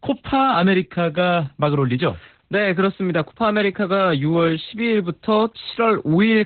코파 아메리카가 막을 올리죠. 네, 그렇습니다. 코파 아메리카가 6월 12일부터 7월